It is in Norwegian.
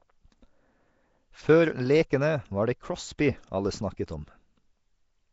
Før lekene var det Crosby alle snakket om.